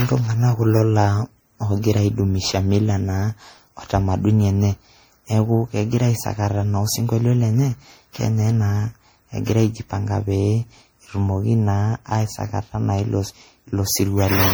Iltung`anak kulo laa oogira ai dumisha mila naa o utamaduni enye. Neeku kegira naa aisakata osinkolio lenye naa egira aijipanga naa pee etumoki naa aisakata naa ilo sirua lenye